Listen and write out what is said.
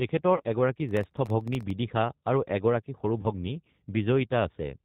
তেখেতৰ এগৰাকী জ্যেষ্ঠ ভগ্নী বিদিশা আৰু এগৰাকী সৰু ভগ্নী বিজয়ীতা আছে।